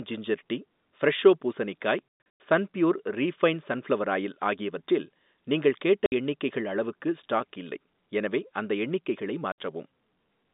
Ginger tea, Fresho பூசணிக்காய், Sunpure refined sunflower oil ஆகியவற்றில் நீங்கள் கேட்ட எண்ணிக்கைகள் அளவுக்கு ஸ்டாக் இல்லை, எனவே அந்த எண்ணிக்கைகளை மாற்றவும்.